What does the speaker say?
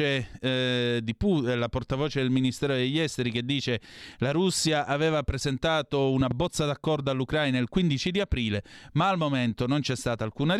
eh, Pu- la portavoce del Ministero degli Esteri che dice che la Russia aveva presentato una bozza d'accordo all'Ucraina il 15 di aprile, ma al momento non c'è stata alcuna